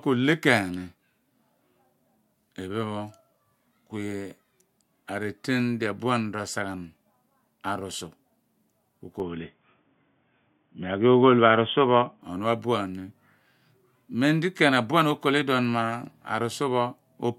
ko ahle keemi iphen pho ku areten di a buan ro sa ghan arusu ku ko ohle mi oghi oghol pho arusu pho ohnu abuan ni keeni mem di ken abuan okol iduon mo arusu pho